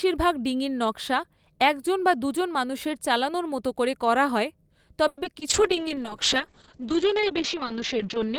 বেশিরভাগ ডিঙির নকশা একজন বা দুজন মানুষের চালানোর মতো করে করা হয়, তবে কিছু ডিঙির নকশা দুজনের বেশী মানুষের জন্যও